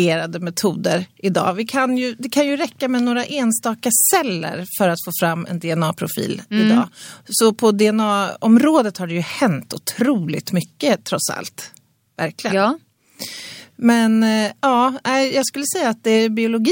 metoder idag. Vi kan ju, det kan ju räcka med några enstaka celler för att få fram en DNA-profil mm. idag. Så på DNA-området har det ju hänt otroligt mycket trots allt. Verkligen. Ja. Men eh, ja, jag skulle säga att det är biologin